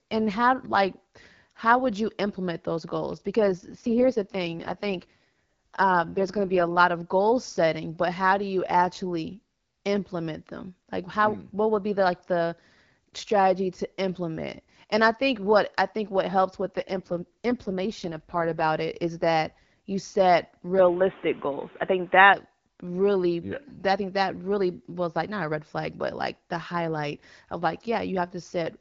and how like how would you implement those goals because see here's the thing i think um, there's going to be a lot of goal setting, but how do you actually implement them? Like how mm. what would be the like the strategy to implement? And I think what I think what helps with the implement implementation part about it is that you set realistic goals. I think that really yeah. I think that really was like not a red flag, but like the highlight of like, yeah, you have to set